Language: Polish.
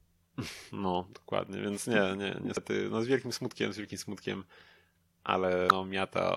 No, dokładnie, więc nie, nie, niestety, no z wielkim smutkiem, z wielkim smutkiem, ale no miata